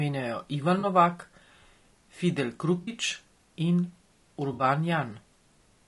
omenjajo Ivan Novak, Fidel Krupić in Urban Jan.